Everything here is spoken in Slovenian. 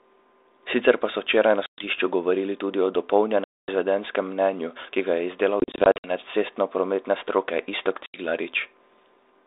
Sicer pa so včeraj na sodišču govorili tudi o dopolnjenem izvedenskem mnenju, ki ga je izdelal izvedenec cestnoprometne stroke Iztok Ciglarič.